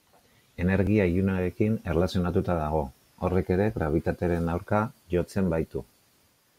Energia ilunarekin erlazionatuta dago, horrek ere grabitatearen aurka jotzen baitu.